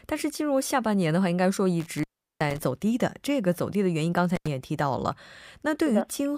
但是进入下半年的话，应该说一走低的。这个走低的原因，刚才也提到了。那对于今